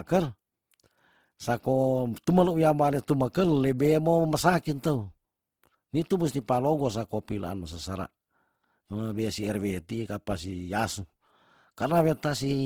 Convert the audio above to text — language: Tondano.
laker sako tumelu wiam bale tumekel lebe mou mesa akinteu nitu mesti pa logo sako peilaan masesera bia si rw ti ka apa si asu karna weta si